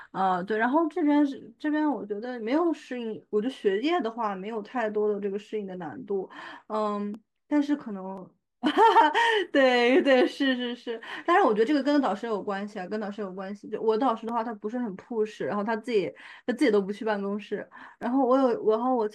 啊，对。然后这边是这边，我觉得没有适应，我觉得学业的话没有太多的这个适应的难度，嗯。但是可能 对对，是是是，但是我觉得这个跟导师有关系啊，跟导师有关系。就我的导师的话，他不是很 push，然后他自己他自己都不去办公室。然后我有，然后我其